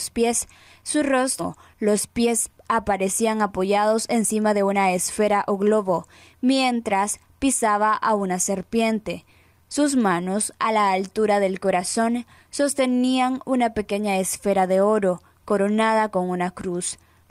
pies. Su rostro los pies aparecían apoyados encima de una esfera o globo, mientras pisaba a una serpiente. Sus manos, a la altura del corazón, sostenían una pequeña esfera de oro, coronada con una cruz.